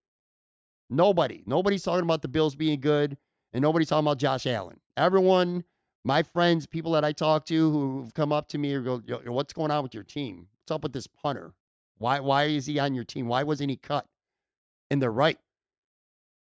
Nobody. Nobody's talking about the Bills being good, and nobody's talking about Josh Allen. Everyone, my friends, people that I talk to who've come up to me or go, Yo, what's going on with your team? What's up with this punter? Why, why is he on your team? Why wasn't he cut? And they're right.